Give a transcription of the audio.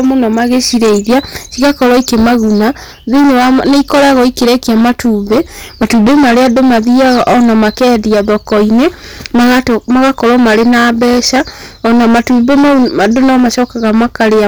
mũno magĩcirĩithia, cigakorwo ikĩmaguna, thĩiniĩ wa, nĩ ikoragwo ikĩrekia matumbĩ, matumbĩ marĩa andũ mathiaga ona makendia thoko-inĩ, magakorwo marĩ na mbeca, ona matumbĩ mau andũ no macokaga makarĩa